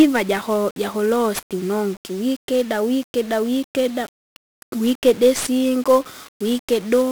jiva jako- jakulosti nungi wikida wikida wikida, wikida isingo, wikido